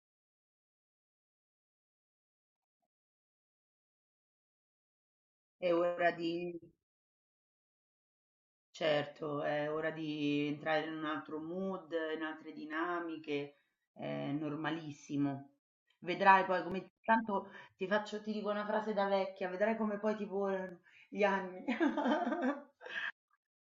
è ora di Certo, è ora di entrare in un altro mood, in altre dinamiche, è normalissimo. Vedrai poi come tanto ti faccio, ti dico una frase da vecchia, vedrai come poi ti volano gli anni.